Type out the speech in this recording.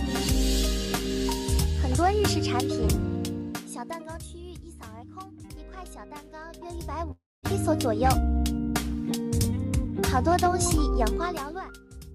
日式产品，小蛋糕区域一扫而空，一块小蛋糕约一百五披索左右。好多东西眼花缭乱，